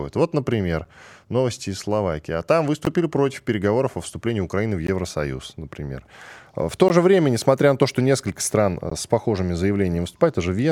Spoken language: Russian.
Вот, например, новости из Словакии. А там выступили против переговоров о вступлении Украины в Евросоюз, например. В то же время, несмотря на то, что несколько стран э, с похожими заявлениями выступают, это же